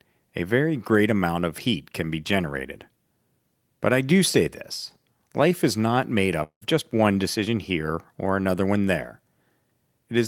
a very great amount of heat can be generated. But I do say this life is not made up just one decision here or another one there. It is